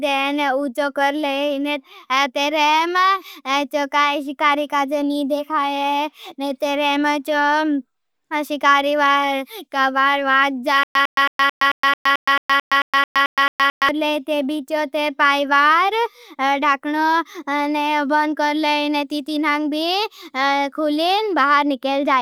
काजं उचो करले। आप पकंगी काजं तेरेम चोकाय शिकारी काजंजी में देखा आये। तेरेम एंजो सिकारी के बार बाज कीत ते बीचो ते पाई वार ढखनो ने वन कर ले ने। ती ती नांग भी खुलिन बहार निकेल